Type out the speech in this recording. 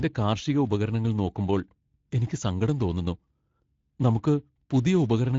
എന്റെ കാർഷിക ഉപകരണങ്ങൾ നോക്കുമ്പോൾ എനിക്ക് സങ്കടം തോന്നുന്നു. നമുക്ക് പുതിയ ഉപകരണങ്ങൾ